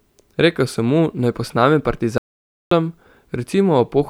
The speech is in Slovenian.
Rekel sem mu, naj posname partizanski film, recimo o